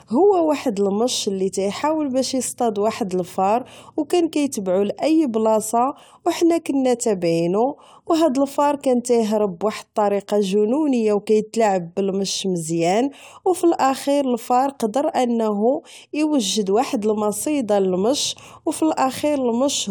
هو واحد المش لي تيحاول باش إصطاد واحد الفار أو كان كيتبعو لأي بلاصة أحنا كنا تبعينو أو هاد الفار كان تيهرب بواحد طريقة جنونية أو كيتلاعب بالمش مزيان أو فالأخير الفار قدر أنه يوجد واحد المصيدة للمش أو فالأخير المش